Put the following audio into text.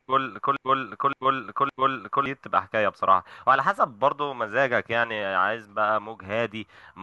دي بتبقى حكاية بصراحة وعلى حسب برضو مزاجك يعني عايز بقى موج هادي